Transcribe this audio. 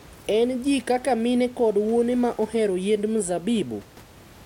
En ji kaka mine koda wuone ma ohero yiend mzabibu